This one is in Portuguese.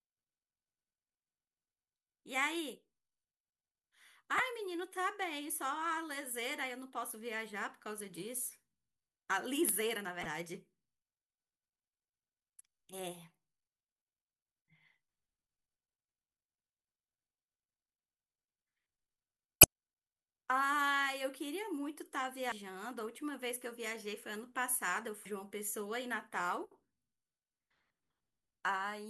E aí? Ai, menino, tá bem, só a leseira, eu não posso viajar por causa disso. A liseira, na verdade. É. Ai, eu queria muito estar viajando. A última vez que eu viajei foi ano passado, eu fui João Pessoa em Natal.